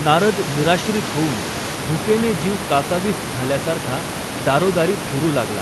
नारद निराश्रित होऊन, भुकेने जीव कासावीस झाल्यासारखा दारोदारी फिरू लागला.